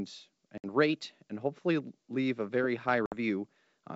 and rate and hopefully leave a very high review on